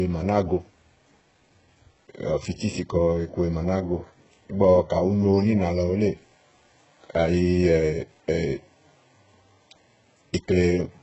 màa nàáa go. Ígbɔ kayi ùú no níìna lɔ wúléè, kayi